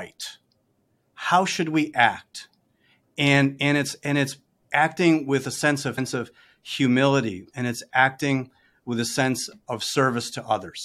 right? How should we act? And and it's and it's acting with a sense of sense of humility and it's acting with a sense of service to others